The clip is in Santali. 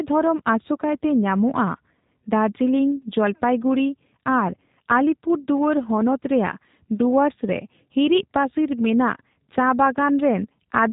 ᱫᱷᱚᱨᱚᱢ ᱟᱥᱚᱠᱟᱭᱛᱮ ᱧᱟᱢᱚᱜᱼᱟ ᱫᱟᱨᱡᱤᱞᱤᱝ, ᱡᱚᱞᱯᱟᱭᱜᱩᱲᱤ ᱟᱨ ᱟᱞᱤᱯᱩᱨᱫᱩᱣᱟᱹᱨ ᱦᱚᱱᱚᱛ ᱨᱮᱭᱟᱜ ᱰᱩᱣᱟᱹᱨᱥ ᱨᱮ ᱦᱟᱹᱨᱤᱪᱼᱯᱟᱹᱥᱤᱨ ᱢᱮᱱᱟᱜ ᱪᱟ ᱵᱟᱜᱣᱟᱱ ᱨᱮᱱ